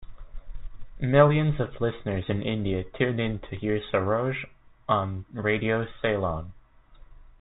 Millions of listeners in India tuned in to hear Saroj on Radio Ceylon.